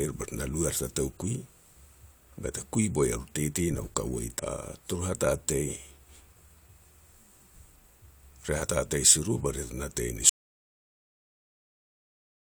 bet na lu er ta toukui, bete kui boi er u tete na u kaua i Tur hatatei, re hatatei si ru be ri te natei ni solsol